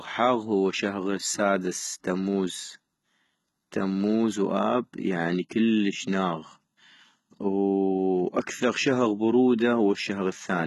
حغ هو شهغ السادس تموز، تموز واب يعني كلش ناغ - وو اكثغ شهغ برودة هو الشهغ الثاني